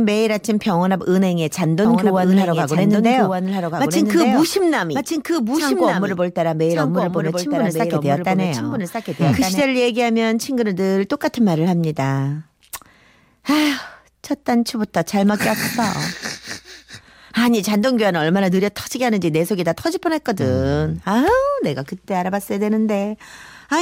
매일 아침 병원 앞 은행에 잔돈 교환을 하러 가곤 했는데요. 마침 그 무심남이 창고 업무를 볼 따라 매일 업무를 보며 친분을 쌓게 되었다네요. 음. 그 시절을 얘기하면 친구는 늘 똑같은 말을 합니다. 아휴, 첫 단추부터 잘 막혔어. 아니 잔돈교환을 얼마나 느려 터지게 하는지 내속에다 터질 뻔했거든. 음. 아우 내가 그때 알아봤어야 되는데. 아이